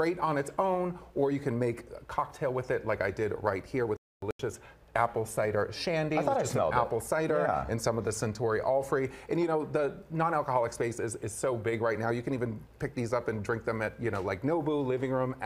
great on its own, or you can make a cocktail with it like I did right here with delicious apple cider shandy, I which I is some apple cider, yeah. and some of the Suntory all-free. And you know, the non-alcoholic space is, is so big right now. You can even pick these up and drink them at, you know, like Nobu, Living Room,